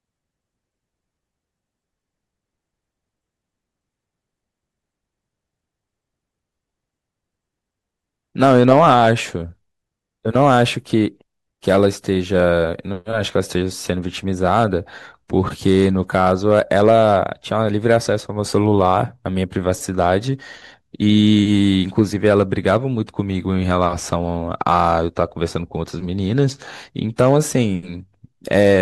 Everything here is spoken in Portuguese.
Não, eu não acho. Eu não acho que, que ela esteja. Eu Não acho que ela esteja sendo vitimizada, porque, no caso, ela tinha um livre acesso ao meu celular, à minha privacidade, e, inclusive, ela brigava muito comigo em relação a eu estar conversando com outras meninas. Então, assim. É,